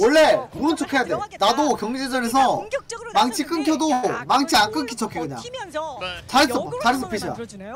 원래 모른 척 해야 돼. 나도 경제전에서 그러니까 망치 끊겨도 망치 안 끊기 척해 그냥. 잘했어. 네. 잘했어 피셔야.